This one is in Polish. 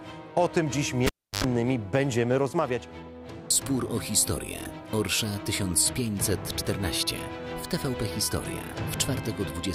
O tym dziś między innymi będziemy rozmawiać. Spór o historię. Orsza 1514. W TVP Historia. W czwartek o